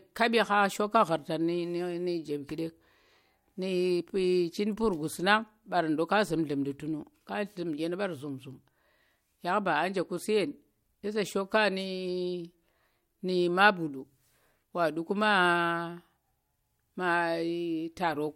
kap ha shoƙa hurtan nu̱ jemkeɗek, nu̱cin puirsusu̱ na mbaran ro ka zim llumdi tunu̱ yan ka zum en bar zum zum yan ba a nje suyen. Shoka nu̱ mabulu wa ndu̱ku ma taroku